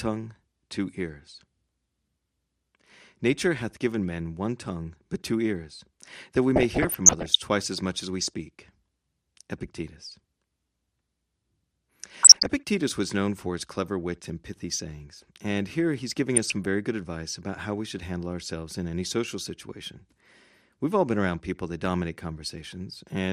Tongue, Two Ears. Nature hath given men one tongue, but two ears, that we may hear from others twice as much as we speak. Epictetus. Epictetus was known for his clever wit and pithy sayings, and here he's giving us some very good advice about how we should handle ourselves in any social situation. We've all been around people that dominate conversations, and